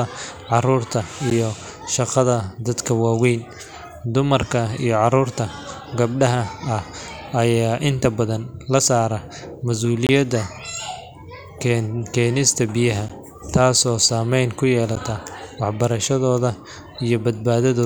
carruurta iyo shaqada dadka waaweyn. Dumarka iyo carruurta gabdhaha ah ayaa inta badan la saaraa masuuliyadda keenista biyaha, taasoo saameyn ku yeelata waxbarashadooda iyo badbaadadooda.